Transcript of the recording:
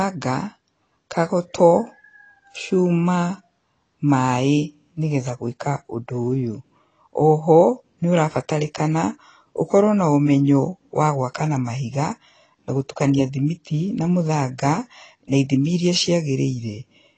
mũthanga, kagoto, cuma, maaĩ, nĩgetha gwĩka ũndũ ũyũ. Oho nĩ ũrabatarĩkana, ũkorwo na ũmenyo wa gwaka na mahiga, na gũtukania thimiti na mũthanga na ithimi iria ciagĩrĩire.